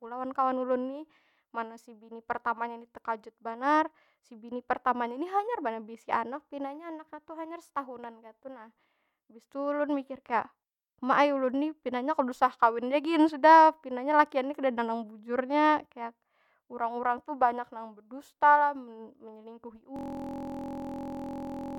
lawan kawan ulun nih. Mana si bini pertamanya ni tekajut banar, si bini pertama ni nih hanyar banar beisi anak, pinanya anaknya tu hanyar setahunan kaytu nah. Habis tu ulun mikir kaya, ma ai ulun ni pinanya kada usah kawin ja gin sudah. Pinanya lakian ni kadada nang bujurnya. Kaya, urang- urang tu banyak nang bedusta lah, men- menyelingkuhi